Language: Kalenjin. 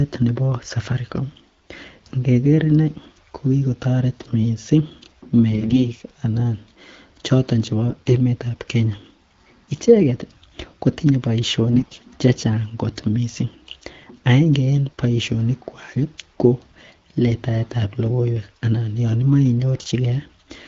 nebo safaricom ingeker inei kokitoret me'ngik choton chebo icheket ih kotinye boisionik chechang kot missing aenge en baisionik kuak ih ko letaetab logoiwek anan anan Yoon imoche inyorchikee Kee